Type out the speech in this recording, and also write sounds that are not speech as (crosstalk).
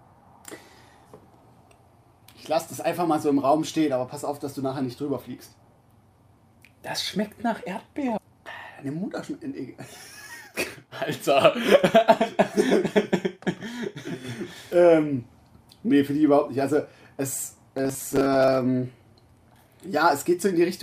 Ich lasse das einfach mal so im Raum stehen, aber pass auf, dass du nachher nicht drüber fliegst. Das schmeckt nach Erdbeer. Deine Mutter schmeckt. (laughs) Alter. (laughs) ähm, nee, für die überhaupt nicht. Also, es. es ähm, ja, es geht so in die